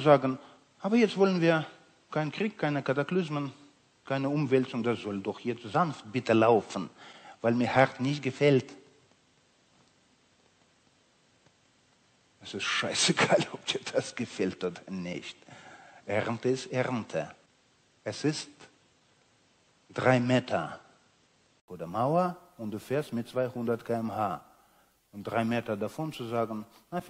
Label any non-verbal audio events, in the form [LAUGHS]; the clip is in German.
sagen, aber jetzt wollen wir keinen Krieg, keine Kataklysmen, keine Umwälzung, das soll doch jetzt sanft bitte laufen, weil mir hart nicht gefällt. Es ist scheißegal, [LAUGHS] ob dir das gefällt oder nicht. Ernte ist Ernte. Es ist drei Meter vor der Mauer und du fährst mit 200 km/h. Und drei Meter davon zu sagen, na,